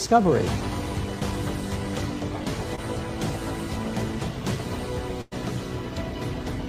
rediscovery.